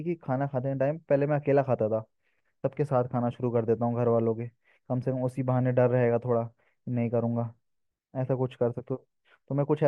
कि खाना खाते टाइम पहले मैं अकेला खाता था सबके साथ खाना शुरू कर देता हूँ घर वालों के कम से कम उसी बहाने डर रहेगा थोड़ा कि नहीं करूँगा ऐसा कुछ कर सकते हो तुम्हें कुछ